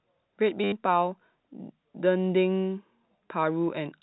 Red Bean Bao Dendeng Paru and